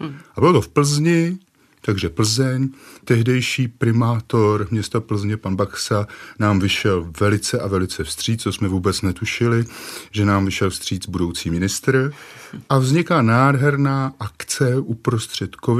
Hmm. A bylo to v Plzni, takže Plzeň, tehdejší primátor města Plzně, pan Baxa, nám vyšel velice a velice vstříc, co jsme vůbec netušili, že nám vyšel vstříc budoucí ministr. A vzniká nádherná akce uprostřed